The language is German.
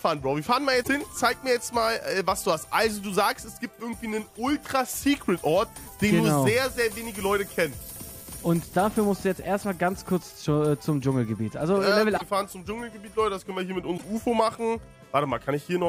Bro. Wir fahren mal hin. Zeig mir jetzt mal, äh, was du hast. Also, du sagst, es gibt irgendwie einen ultra-secret-Ort, den genau. nur sehr, sehr wenige Leute kennen. Und dafür musst du jetzt erstmal ganz kurz äh, zum Dschungelgebiet. Also äh, Level wir fahren zum Dschungelgebiet, Leute. Das können wir hier mit unserem UFO machen. Warte mal, kann ich hier noch